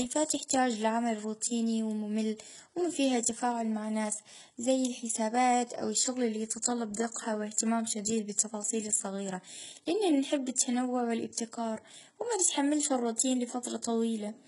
اللي تتطلب ال-العمل اليدوي والشاق والرتيب اه زي الخدمة في المصانع و الشغل الروتوني الروتيني اللي